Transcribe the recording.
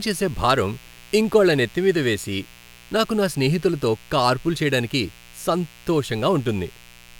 చేసే భారం ఇంకోళ్ళ నెత్తి మీద వేసి, నాకు నా స్నేహితులతో కార్పూల్ చేయడానికి సంతోషంగా ఉంటుంది.